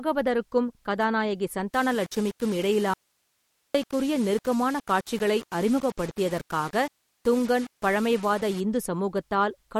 பாகவதருக்கும் கதாநாயகி சந்தானலட்சுமிக்கும் இடையிலான சர்ச்சைக்குரிய நெருக்கமான காட்சிகளை அறிமுகப்படுத்தியதற்காக துங்கன் பழமைவாத இந்து சமூகத்தால்